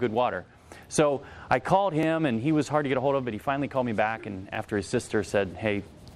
good water. So I called him and he was hard to get a hold of, but he finally called me back. And after his sister said, hey,